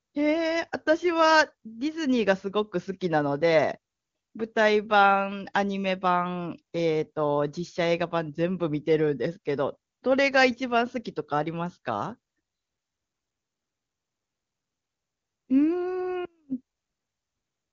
へえ、私はディズニーがすごく好きなので、舞台版、アニメ版、えっと、実写映画版全部見てるんですけど、どれが一番好きとかありますかうーん。